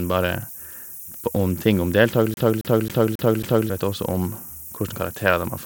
bare på om ting om deltakelsesnivået, vet også om kossjn karakterer dem har